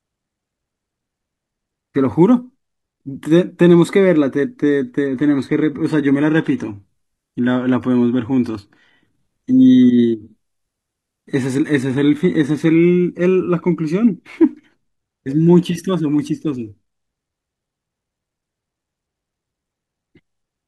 te lo juro. Te- tenemos que verla, te- te- te- tenemos que, rep- o sea, yo me la repito y la, la podemos ver juntos. Y ese es el, ese es el, fi- ese es el, el- la conclusión. Es muy chistoso, muy chistoso.